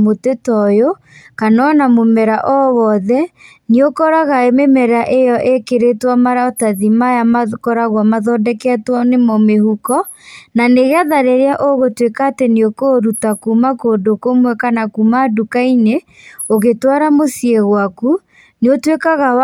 mũtĩ ta ũyũ kana ona mũmera o wothe nĩũkoraga mĩmera iyo ĩkĩrĩtwo maratathi maya makoragwo mathondeketwo nĩmo mĩhũko na nĩgetha rĩrĩa ũgũtwĩka atĩ nĩũkũũrũta kũma kũndũ kũmwe kana kũma ndũka-inĩ ũgĩtwara mũciĩ gwaku nĩũtwĩkaga